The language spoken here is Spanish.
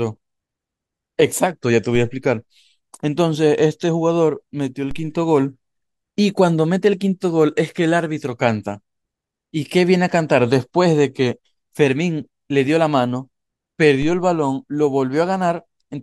Exacto, ya te voy a explicar. Entonces, este jugador metió el quinto gol y cuando mete el quinto gol es que el árbitro canta. ¿Y qué viene a cantar después de que Fermín le dio la mano, perdió el balón, lo volvió a ganar,